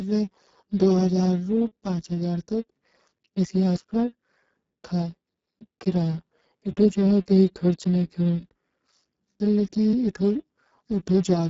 ରୂପ ତକ ଇସୀ ଆସପର ଥା କିରାଯା। ଇଠୋ ଜହାଁ କହୀ ଖର୍ଚ ନହୀଂ କରୂଁ। ଇତୋ ଜାଦେ